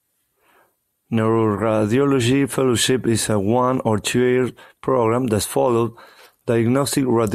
Neuroradiology fellowship is a one- or two-year program that follows diagnostic